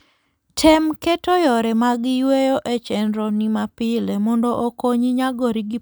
Tem keto yore mag yueyo e chenroni mapile mondo okonyi nyagori gi